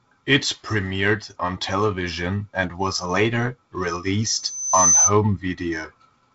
It premiered on television and was later released on home video.